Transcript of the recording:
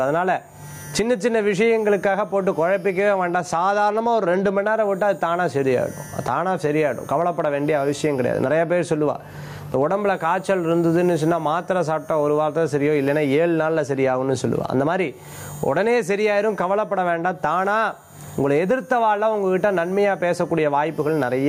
அதனால் சின்ன சின்ன விஷயங்களுக்காக போட்டு குழப்பிக்கவே வேண்டாம் சாதாரணமாக ஒரு ரெண்டு மணி நேரம் விட்டு அது தானாக சரியாகிடும் தானாக சரியாகிடும் கவலைப்பட வேண்டிய அவசியம் கிடையாது நிறையா பேர் சொல்லுவாள் உடம்புல காய்ச்சல் இருந்ததுன்னு சொன்னால் மாத்திரை சாப்பிட்டா ஒரு வாரத்தில் சரியோ இல்லைன்னா ஏழு நாளில் சரியாகும்னு சொல்லுவாள் அந்த மாதிரி உடனே சரியாயிரும் கவலைப்பட வேண்டாம் தானாக உங்களை எதிர்த்தவாலாம் உங்ககிட்ட நன்மையாக பேசக்கூடிய வாய்ப்புகள் நிறையா